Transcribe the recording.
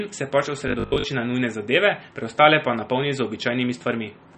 se pač osredotoči na nujne zadeve, preostale pa napolni z običajnimi stvarmi.